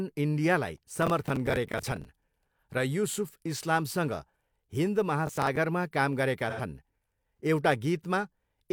इन्डियालाई समर्थन गरेका छन् र युसुफ इस्लामसँग हिन्द महासागरमा काम गरेका छन्, एउटा गीतमा